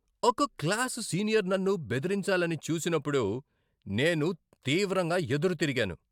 ఒక class senior నన్ను బెదిరించాలని చూసినప్పుడు నేను తీవ్రంగా ఎదురుతిరిగాను.